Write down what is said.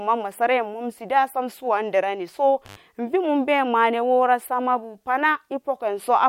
nolamushi da samsuran so nola vet mon ben yem pana ipuken su